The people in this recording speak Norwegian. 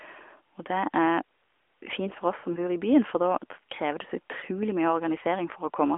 Og det er fint for oss som bor i byen, for da t krever det så utrolig mye organisering for å komme